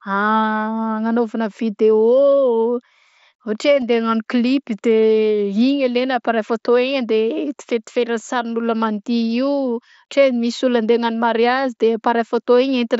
an hagnanôvagna vidé ôhatra hoe andeha agnano klipy de igny alaigna appareil photo igny andeha itfiritifira sarin'olona mandihy io, tre- misy olona andeha hanao mariazy de appareil photo igny entina